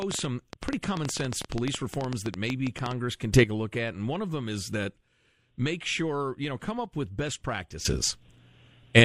some pretty common sense police reforms that maybe Congress can take a look at. And one of them is that make sure, you know, come up with best practices.